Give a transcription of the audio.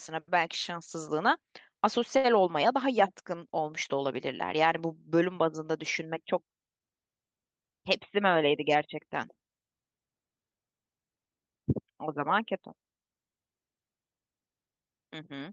belki şanssızlığına asosyal olmaya daha yatkın olmuş da olabilirler. Yani bu bölüm bazında düşünmek çok hepsi mi öyleydi gerçekten? O zaman kötü. Hı hı.